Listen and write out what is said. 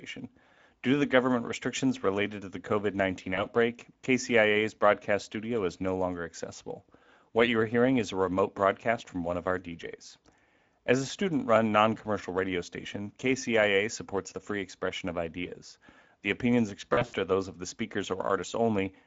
station. Due to the government restrictions related to the COVID 19 outbreak, KCIA's broadcast studio is no longer accessible. What you are hearing is a remote broadcast from one of our DJs. As a student run, non commercial radio station, KCIA supports the free expression of ideas. The opinions expressed are those of the speakers or artists only